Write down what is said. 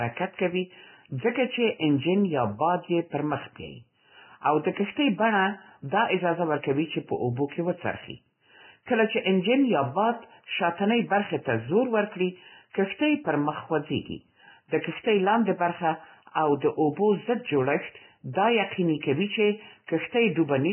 حرکت کوي ځکه چې انجن یا باد یې پر مخ بیایي، او د کښتۍ بڼه دا اجازه ورکوي چې په اوبو کې وڅرخي. کله چې انجن یا باد شاتنۍ برخې ته زور ورکړي، کښتۍ پر مخ خوځېږي. د کښتۍ لاندې برخه او د اوبو ضد جوړښت دا یقیني کوي چې کښتۍ ډوبه نه